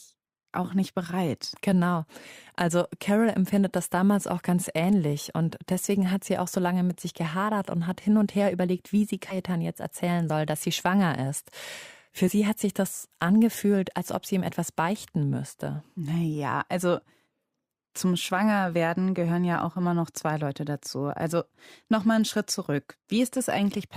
auch nicht bereit. Genau. Also Carol empfindet das damals auch ganz ähnlich und deswegen hat sie auch so lange mit sich gehadert und hat hin und her überlegt, wie sie Kaitan jetzt erzählen soll, dass sie schwanger ist. Für sie hat sich das angefühlt, als ob sie ihm etwas beichten müsste. Naja, also zum Schwangerwerden gehören ja auch immer noch zwei Leute dazu. Also nochmal einen Schritt zurück. Wie ist das eigentlich